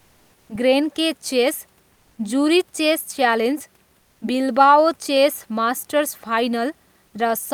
Grenke chess, Zurich chess challenge, Bilbao chess masters final र